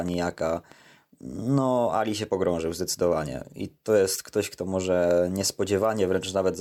nijaka. No, Ali się pogrążył zdecydowanie. I to jest ktoś, kto może niespodziewanie wręcz nawet